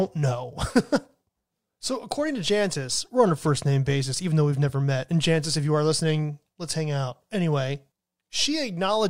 know. so, according to Jancis, we're on a first name basis, even though we've never met. And Jancis, if you are listening, let's hang out. Anyway, she acknowledges